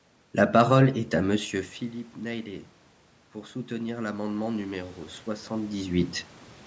La parole est à Monsieur Philippe Naillet, pour soutenir l’amendement numéro soixante-dix-huit.